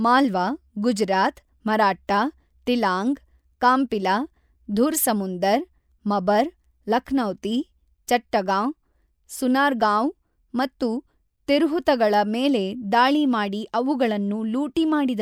ಮಾಲ್ವಾ, ಗುಜರಾತ್, ಮರಾಟ್ಟಾ, ತಿಲಾಂಗ್, ಕಾಂಪಿಲ, ಧುರ್-ಸಮುಂದರ್, ಮಬರ್, ಲಖ್ನೌತಿ, ಚಟ್ಟಗಾಂ, ಸುನಾರ್ಗಾವ್ ಮತ್ತು ತಿರ್ಹುತಗಳ ಮೇಲೆ ದಾಳಿ ಮಾಡಿ ಅವುಗಳನ್ನು ಲೂಟಿ ಮಾಡಿದನು.